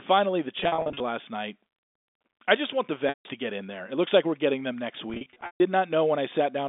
finally, the challenge last night I just want the vets to get in there. It looks like we're getting them next week. I did not know when I sat down